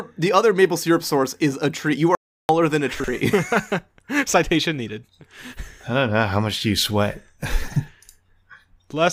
the other maple syrup source is a tree. You are smaller than a tree. Citation needed. I don't know how much do you sweat. Less